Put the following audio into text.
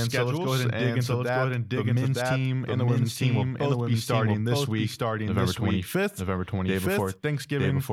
schedules, and so let's go ahead and dig into that. The men's team and the women's team will both be starting this week, November 25th, day before